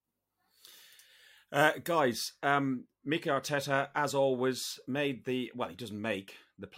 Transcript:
guys, um, Mikel Arteta, as always, made the well. He doesn't make the